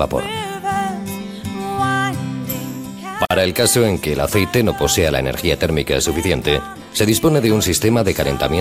vapor. Para el caso en que el aceite no posea la energía térmica suficiente, se dispone de un sistema de calentamiento